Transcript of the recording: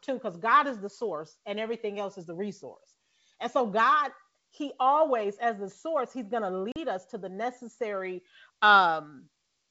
because God is the source and everything else is the resource. And so God, He always, as the source, He's going to lead us to the necessary um,